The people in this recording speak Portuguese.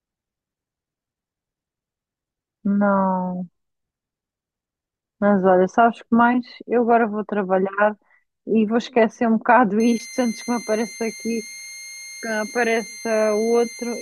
não. Mas olha, sabes que mais? Eu agora vou trabalhar e vou esquecer um bocado isto antes que me apareça aqui que apareça o outro